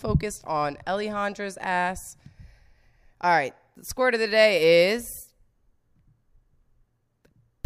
focused on Alejandra's ass. All right, the squirt of the day is